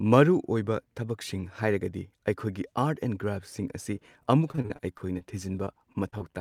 ꯃꯔꯨꯑꯣꯏꯕ ꯊꯕꯛꯁꯤꯡ ꯍꯥꯏꯔꯒꯗꯤ ꯑꯩꯈꯣꯏꯒꯤ ꯑꯥꯔꯠ ꯑꯦꯟ ꯀ꯭ꯔꯥꯐꯠꯁꯤꯡꯁꯤ ꯑꯃꯨꯛ ꯍꯟꯅ ꯑꯩꯈꯣꯏꯅ ꯊꯤꯖꯤꯟꯕ ꯃꯊꯧ